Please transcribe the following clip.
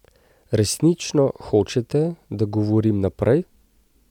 Resnično hočete, da govorim naprej?